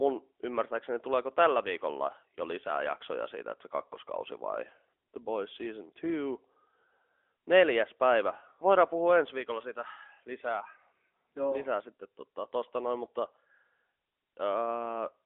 mun ymmärtääkseni tuleeko tällä viikolla jo lisää jaksoja siitä, että se kakkoskausi vai The Boys Season 2, neljäs päivä. Voidaan puhua ensi viikolla siitä lisää, Joo. lisää sitten tuosta tota, noin, mutta öö,